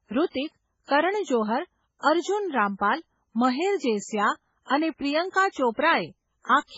હૃતિક, કરણ જોહર, અર્જુન રામપાલ, મહેર જેસિયા અને પ્રિયંકા ચોપરાએ આખી